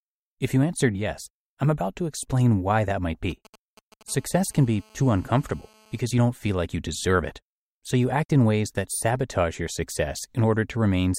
If you answered yes, I'm about to explain why that might be. Success can be too uncomfortable because you don't feel like you deserve it. So you act in ways that sabotage your success in order to remain